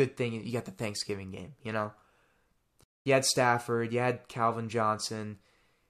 good thing you got the Thanksgiving game, you know." You had Stafford, you had Calvin Johnson,